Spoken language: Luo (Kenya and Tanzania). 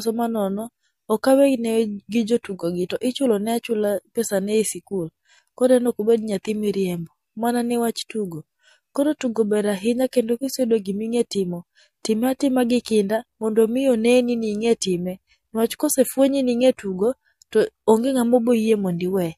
asoma nono okawe ne gi jotugogi to ichulone achula pesane e sikul koro en ok obed nyathi miriembo mana ne wach tugo. Koro tugo ber ahinya kendo kiseyudo gima ing'e timo, time atima gi kinda mondo mi oneni ni ing'e time. Newach kosefwenyi ni ing'e tugo, to onge ng'ama boyie mondo iwe.